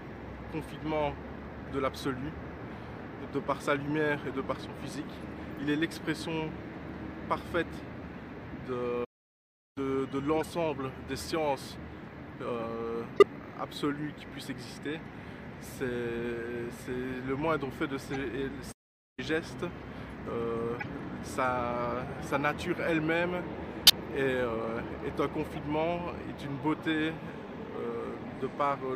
confinement de l'absolu, de par sa lumière et de par son physique. Il est l'expression parfaite de, de, l'ensemble des sciences euh, absolues qui puissent exister. C'est le moindre fait de ses, gestes, euh, sa, sa, nature elle-même est, euh, est, un confinement, est une beauté de par